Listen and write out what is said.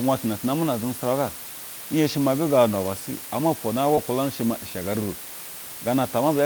shɛngwuwa shɛ na shɛ namɛ na nasarawa ga. Nhenshe maa ngɛgawa na oversea, ama ofwo na hwuyɛ go nkwulanɛ shɛ maa ushagari road. Gana tammah bɛ zha